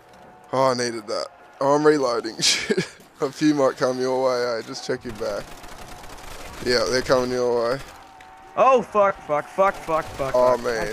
Oh, I needed that. Oh, I'm reloading. A few might come your way. Eh? Just check your back. Yeah, they're coming your way. Oh fuck! Fuck! Fuck! Fuck! Fuck! Oh fuck, man!